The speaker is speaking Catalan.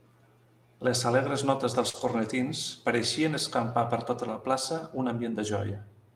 Les alegres notes dels cornetins pareixien escampar per tota la plaça un ambient de joia.